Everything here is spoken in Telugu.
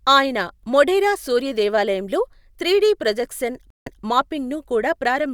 ఆయన మొఢేరా సూర్య దేవాలయంలో త్రీడీ ప్రొజెక్శన్ మాపింగ్ను కూడా